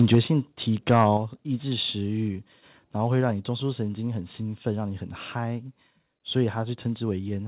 觉性提高，抑制食欲，然后会让你中枢神经很兴奋，让你很嗨。所以它是称之为烟